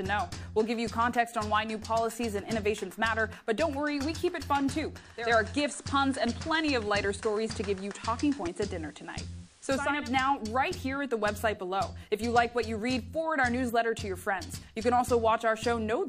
know. We'll give you context on why new policies and innovations matter, but don't worry, we keep it fun too. There are gifts, puns, and plenty of lighter stories to give you talking points at dinner tonight. So sign up now right here at the website below. If you like what you read, forward our newsletter to your friends. You can also watch our show Know